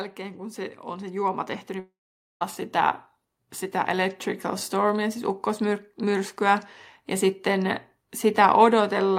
jälkeen, kun se on se juoma tehty, niin sitä, sitä electrical stormia, siis ukkosmyrskyä, ja sitten sitä odotellessa